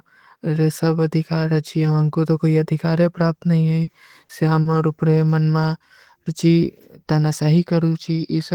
ରେ ସବ ଅଦିକାର ହୈ ଚୀ, ହମାଂ କୋ ତୋ କୋଈ ଅଦିକାର ପ୍ରାପ୍ଟ ନହୀଂ ହୈ, ସେ ଅମର ଉପରେ ମନମା ରଚୀ, ତାନା ସହୀ କରୂଚୀ, ଯେ